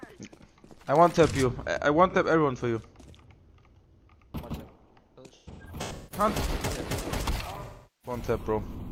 I won't help you. I, I won't help everyone for you. Shut up. Bro, I can't. tap, bro.